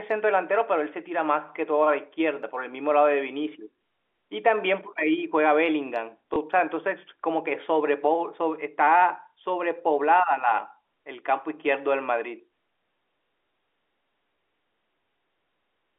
es centro delantero, pero él se tira más que todo a la izquierda, por el mismo lado de Vinicius. Y también por ahí juega Bellingham. Tú- o sea, entonces, como que sobrepo- sobre- está sobrepoblada la, el campo izquierdo del Madrid.